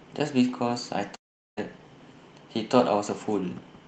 just because I tolerated he thought I was A fool